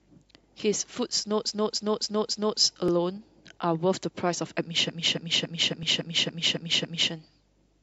his footnotes alone are worth the price of admission